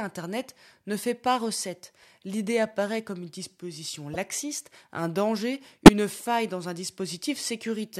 à Internet ne fait pas recette. L'idée apparaît comme une disposition laxiste, un danger, une faille dans un dispositif sécuritaire.